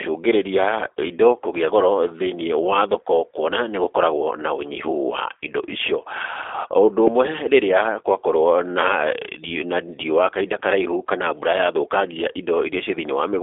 gũcũngĩrĩria indo kũgĩa goro thĩiniĩ wa thoko, kuona nĩ gũkoragwo na ũnyihu wa indo icio. O ũndũ ũmwe, rĩrĩa kwakorwo na na riũa kahinda karaihu kana mbura yathũkangia indo irĩa ciĩ thĩiniĩ wa